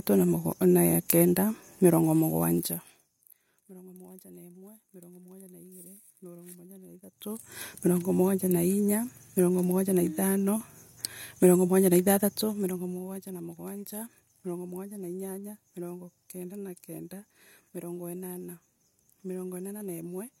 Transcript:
na kenda, mirongo mugwanja. Mirongo mugwanja na imwe mirongo mugwanja na igiiri mirongo mugwanja na ithatu mirongo mugwanja na inya, mirongo mugwanja na ithano, mirongo mugwanja na ithathatu, mirongo mugwanja na mugwanja mirongo mugwanja na inyanya, mirongo mugwanja na kenda mirongo Inana, mirongo inana na imwe